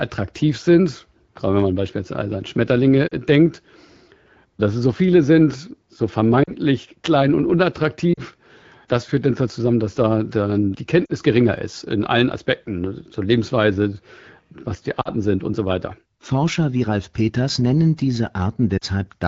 attraktiv sind. Gerade wenn man beispielsweise an Schmetterlinge denkt. Dass es so viele sind, so vermeintlich klein und unattraktiv, das führt dann zusammen, dass da dann die Kenntnis geringer ist in allen Aspekten, zur ne, Lebensweise, was die Arten sind und so weiter. Forscher wie Ralf Peters nennen diese Arten deshalb